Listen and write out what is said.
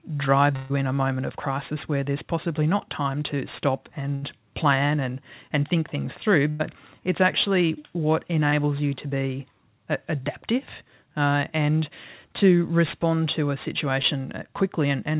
drives you in a moment of crisis where there's possibly not time to stop and plan and, and think things through, but it's actually what enables you to be a- adaptive uh, and to respond to a situation uh, quickly and, and